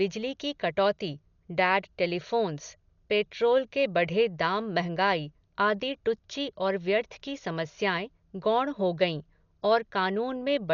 बिजली की कटौती, डैड टेलीफ़ोन्स, पेट्रोल के बढे दाम मंहगाई, आदि टुच्ची और व्यर्थ की समस्याएं, गौण हो गईं, और कानून में